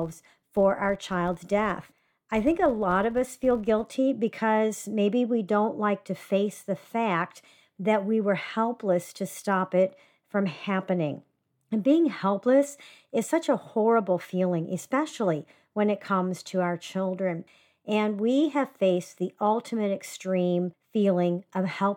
for our child's death. I think a lot of us feel guilty because maybe we don't like to face the fact that we were helpless to stop it from happening. And being helpless is such a horrible feeling, especially when it comes to our children. And we have faced the ultimate extreme feeling of